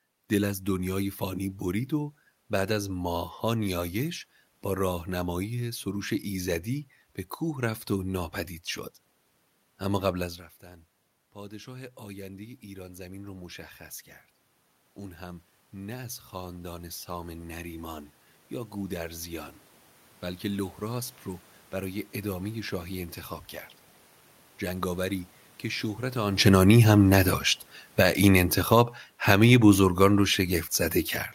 دل از دنیای فانی برید و بعد از ماها نیایش با راهنمایی سروش ایزدی به کوه رفت و ناپدید شد اما قبل از رفتن پادشاه آینده ایران زمین رو مشخص کرد اون هم نه از خاندان سام نریمان یا گودرزیان بلکه لحراسب رو برای ادامه شاهی انتخاب کرد جنگاوری که شهرت آنچنانی هم نداشت و این انتخاب همه بزرگان رو شگفت زده کرد.